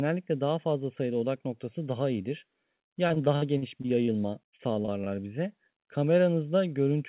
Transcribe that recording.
Genellikle daha fazla sayıda odak noktası daha iyidir. Yani daha geniş bir yayılma sağlarlar bize. Kameranızda